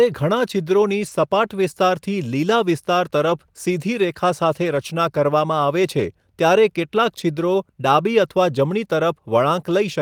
ઘણા છિદ્રોની સપાટ વિસ્તારથી લીલા વિસ્તાર તરફ સીધી રેખા સાથે રચના કરવામાં આવે છે, ત્યારે કેટલાક છિદ્રો ડાબી અથવા જમણી તરફ વળાંક લઈ